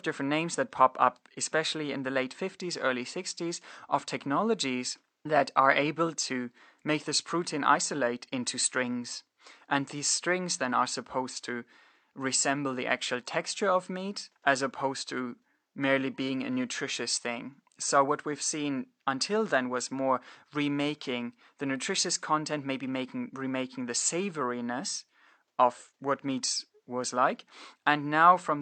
different names that pop up, especially in the late 50s, early 60s, of technologies that are able to make this protein isolate into strings. And these strings then are supposed to resemble the actual texture of meat as opposed to merely being a nutritious thing. So, what we've seen until then was more remaking the nutritious content, maybe making, remaking the savoriness of what meat was like. And now from